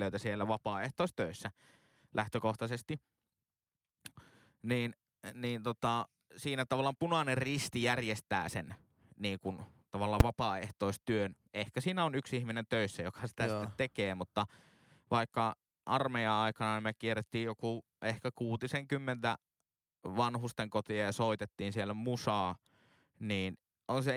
siellä vapaaehtoistöissä lähtökohtaisesti. Niin, niin tota, siinä tavallaan punainen risti järjestää sen niin kuin, tavallaan vapaaehtoistyön. Ehkä siinä on yksi ihminen töissä, joka sitä Joo. sitten tekee, mutta – vaikka armeijan aikana me kierrettiin joku ehkä 60 vanhusten kotia ja soitettiin siellä musaa, niin on se